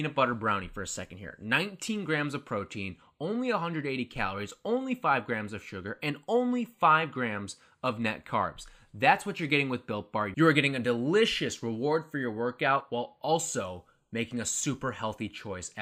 butter brownie for a second here 19 grams of protein, only 180 calories, only 5 grams of sugar, and only 5 grams of net carbs. That's what you're getting with Built Bar. You are getting a delicious reward for your workout while also making a super healthy choice